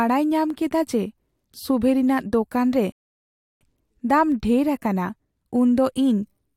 ᱵᱟᱰᱟᱭ ᱧᱟᱢ ᱠᱮᱫᱟ ᱡᱮ ᱥᱩᱵᱷᱮᱨᱤᱱᱟᱜ ᱫᱳᱠᱟᱱ ᱨᱮ ᱫᱟᱢ ᱰᱷᱮᱨ ᱟᱠᱟᱱᱟ, ᱩᱱᱫᱚ ᱤᱧ